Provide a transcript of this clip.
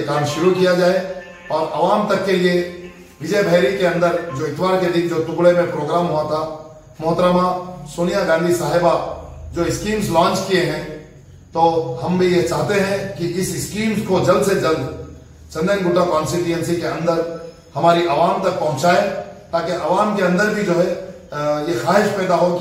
काम शुरू किया जाए और आवाम तक के लिए विजय भैरी के अंदर जो इतवार के दिन जो टुकड़े में प्रोग्राम हुआ था मोहतरमा सोनिया गांधी साहेबा जो स्कीम्स लॉन्च किए हैं तो हम भी ये चाहते हैं कि इस स्कीम्स को जल्द से जल्द चंदन गुड्डा कॉन्स्टिट्यूंसी के अंदर हमारी आवाम तक पहुंचाए ताकि अवाम के अंदर भी जो है ये ख्वाहिश पैदा हो